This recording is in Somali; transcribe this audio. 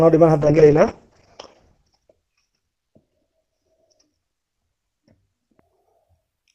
noo dhiman haddaan gelaynaa